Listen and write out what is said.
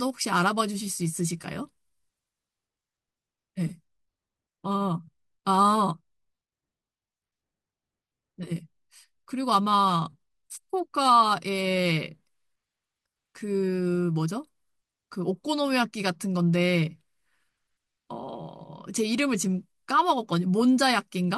혹시 알아봐 주실 수 있으실까요? 네. 아, 아, 네. 그리고 아마 후쿠오카에 그 뭐죠? 그 오코노미야끼 같은 건데 어, 제 이름을 지금 까먹었거든요. 몬자야끼인가?